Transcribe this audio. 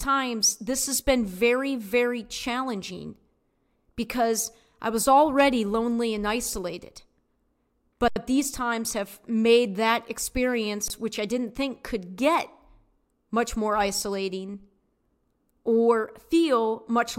times, this has been very, very challenging because I was already lonely and isolated. But these times have made that experience, which I didn't think could get much more isolating or feel much